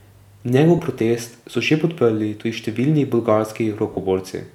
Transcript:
Njegov protest so že podprli tudi številni bolgarski rokoborci.